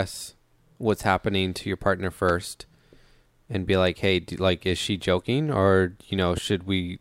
what's happening to your partner first and be like, "Hey, do, like is she joking or, you know, should we